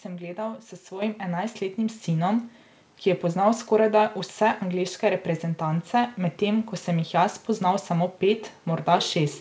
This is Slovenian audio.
sem gledal s svojim enajstletnim sinom, ki je poznal skorajda vse angleške reprezentance, medtem ko sem jih jaz poznal samo pet, morda šest.